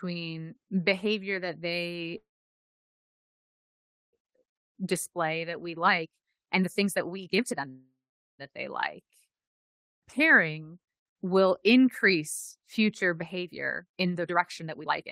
between behavior that they display that we like and the things that we give to them that they like? pairing will increase future behavior in the direction that we like